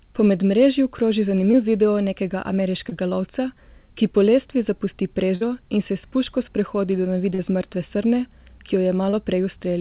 Po medmrežju kroži zanimiv video nekega ameriškega lovca, ki po lestvi zapusti prežo in se s puško sprehodi do na videz mrtve srne, ki jo je malo prej ustrelil.